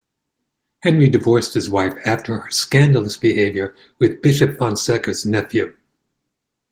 Henry divorced his wife after her scandalous behavior with Bishop Fonseca's nephew.